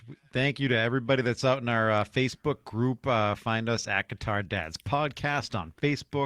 Thank you to everybody that's out in our uh, Facebook group. Uh, find us at Guitar Dads Podcast on Facebook.